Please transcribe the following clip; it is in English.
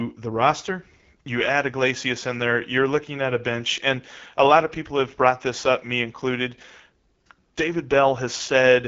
the roster, you add Iglesias in there, you're looking at a bench. And a lot of people have brought this up, me included. David Bell has said